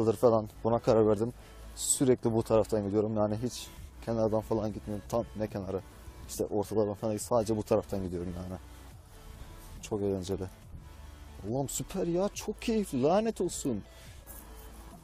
falan buna karar verdim. Sürekli bu taraftan gidiyorum. Yani hiç kenardan falan gitmiyorum. Tam ne kenarı? İşte ortalardan falan sadece bu taraftan gidiyorum yani. Çok eğlenceli. Ulan süper ya çok keyifli lanet olsun.